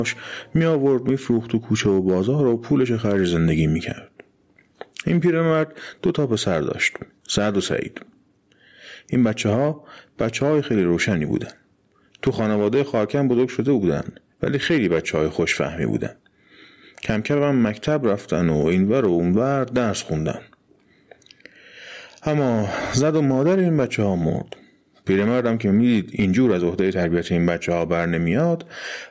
میآورد میفروخت و کوچه و بازار و پولش خرج زندگی میکرد این پیرمرد دو تا پسر داشت سعد و سعید این بچه ها بچه های خیلی روشنی بودن تو خانواده خاکم بزرگ شده بودن ولی خیلی بچه های خوش فهمی بودن کم کم هم مکتب رفتن و اینور و اونور درس خوندن اما زد و مادر این بچه ها مرد پیرمردم که میدید اینجور از عهده تربیت این بچه ها بر نمیاد